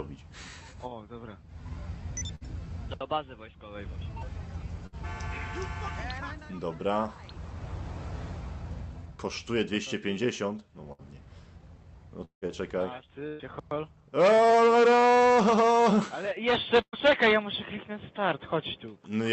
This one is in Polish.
O, dobra. Do bazy wojskowej właśnie. Dobra. Kosztuje 250. No ładnie. No czekaj. Ale jeszcze poczekaj, ja muszę kliknąć start, chodź tu. No